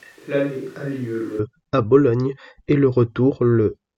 L'aller a lieu le à Bologne et le retour le